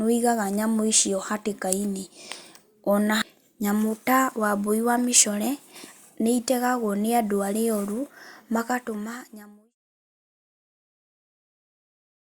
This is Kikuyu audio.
wĩigaga nyamũ icio hatĩka-inĩ. Ona nyamũ ta wambũi wa mĩcore, nĩ itegagwo nĩ andũ arĩa oru, magatũma nyamũ icio ituĩka wa kũgethwo ngothi ciao, atĩ